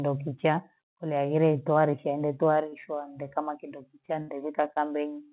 kindo kichaa, kulagile litwarusha ende twarushwa ndekama kindo kichaa mtebheka samboini.